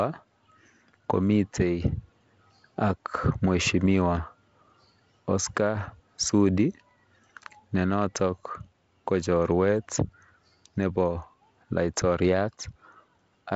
komiten ak mweshimiwa Oscar Sudi ne noton ko chorwet nebo laitotiat